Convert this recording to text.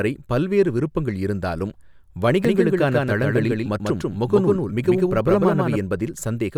பல்வேறு விருப்பங்கள் இருந்தாலும், வணிகங்களுக்கான தளங்களில் மற்றும் முகநூல் மிகவும் பிரபலமானவை என்பதில் சந்தேகம்